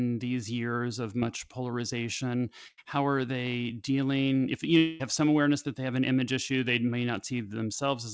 in these years of much polarization? How are they dealing? If you have some awareness that they have an image issue, they may not see themselves as